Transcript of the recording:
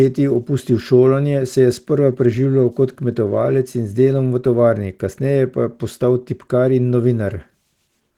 letih opustil šolanje, se je sprva preživljal kot kmetovalec in z delom v tovarni, kasneje pa postal tipkar in novinar.